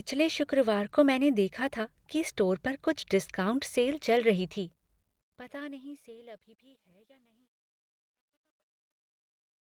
पिछले शुक्रवार को मैंने देखा था कि स्टोर पर कुछ डिस्काउंट सेल चल रही है। पता नहीं सेल अभी भी है या नहीं, मुझे तो बड़ी चिंता सता रही है।